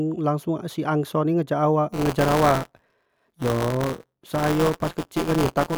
langsung-langsung di angso ni ngejar-ngejar a-a-a wak yo sayo pas kecik yo takut